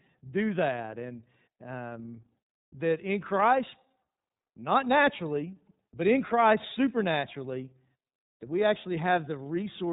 do that, and um, that in Christ, not naturally, but in Christ, supernaturally, that we actually have the resources